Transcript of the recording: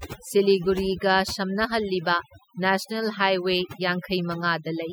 ꯁꯤꯂꯤꯒꯨꯔꯤꯒ ꯁꯝꯅꯍꯜꯂꯤꯕ national highway ꯌꯥꯡꯈꯩꯃꯉꯥꯗ ꯂꯩ꯫